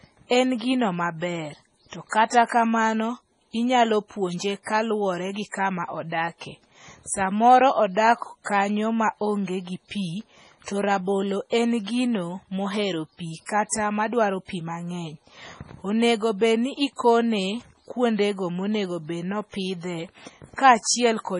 en gino maber, to kata kamano inyalo puonje kaluwore gi kama odake. Samoro odak kanyo maonge gi pi to rabolo en gino mohero pi kata madwaro pi mang'eny. Onego bed ni ikone kuondego monegobed nopidhe kaachiel kod